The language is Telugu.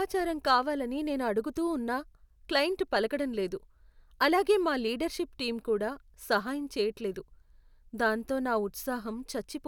సమాచారం కావాలని నేను అడుగుతూ ఉన్నా క్లయింట్ పలకడం లేదు, అలాగే మా లీడర్షిప్ టీం కూడా సహాయం చేయట్లేదు, దాంతో నా ఉత్సాహం